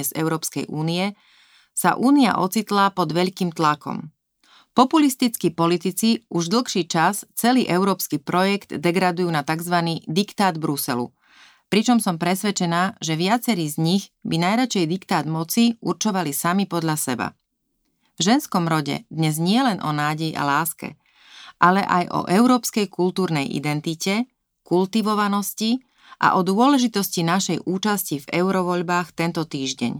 z Európskej únie, sa únia ocitla pod veľkým tlakom – Populistickí politici už dlhší čas celý európsky projekt degradujú na tzv. diktát Bruselu. Pričom som presvedčená, že viacerí z nich by najradšej diktát moci určovali sami podľa seba. V ženskom rode dnes nie len o nádej a láske, ale aj o európskej kultúrnej identite, kultivovanosti a o dôležitosti našej účasti v eurovoľbách tento týždeň.